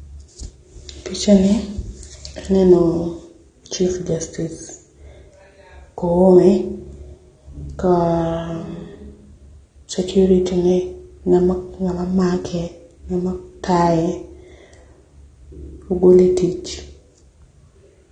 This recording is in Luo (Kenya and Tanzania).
Picha ni, aneno, Chief Justice Koome, ka security ne, ng'ama make, ng'ama tae, ogol e tich.